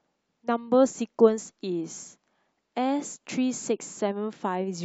number sequence is S three six seven five